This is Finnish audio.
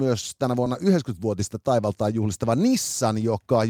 myös tänä vuonna 90-vuotista taivaltaan juhlistava Nissan, joka